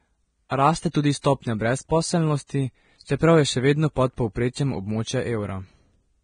Raste tudi stopnja brezposelnosti, čeprav je še vedno pod povprečjem območja evra.